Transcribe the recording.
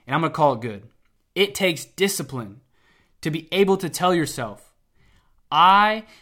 and I'm going to call it good. It takes discipline to be able to tell yourself, I